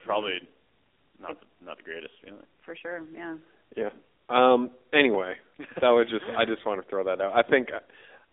probably. Mm not it, the not the greatest feeling. For sure. Yeah. Yeah. Um, anyway, that was just I just want to throw that out. I think. Uh,